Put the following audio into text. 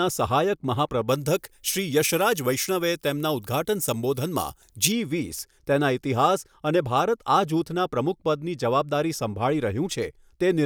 સહાયક મહાપ્રબંધક શ્રી યશરાજ વૈષ્ણવે તેમના ઉદઘાટન સંબોધનમાં જી વીસ, તેના ઇતિહાસ અને ભારત આ જૂથના પ્રમુખપદની જવાબદારી સંભાળી રહ્યું છે તે